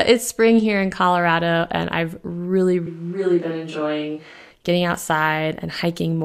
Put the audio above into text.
it's spring here in Colorado, and I've really, really been enjoying getting outside and hiking